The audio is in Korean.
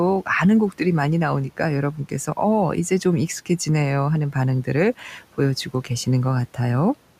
아는 곡들이 많이 나오니까 여러분께서 어 이제 좀 익숙해지네요 하는 반응들을 보여주고 계시는 것 같아요.